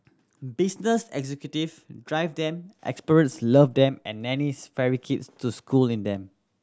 business executive drive them expatriates love them and nannies ferry kids to school in them